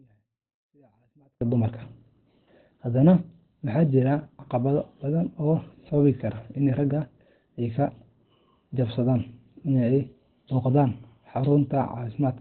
yahay sidii caafimaadka dumarka, haddana waxaa jira caqabado badan oo sababi kara in ragga ay ka gaabsadaan inay booqdaan xarumaha caafimaadka